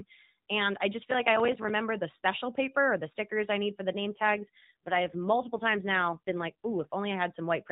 And I just feel like I always remember the special paper or the stickers I need for the name tags. But I have multiple times now been like, ooh, if only I had some white